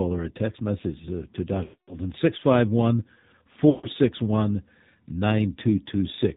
or a text message uh, to Dr. Hilden, 651 461 9226.